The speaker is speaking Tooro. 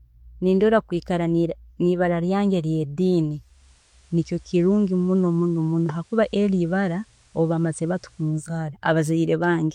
nindora kwikara nibara ryange eryediini nikyo kirungi muno muno habwokuba eri ibara abazaire bange